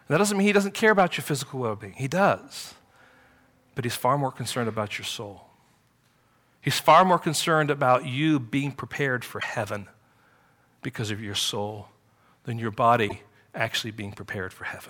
That doesn't mean He doesn't care about your physical well being, He does. But He's far more concerned about your soul. He's far more concerned about you being prepared for heaven because of your soul than your body actually being prepared for heaven.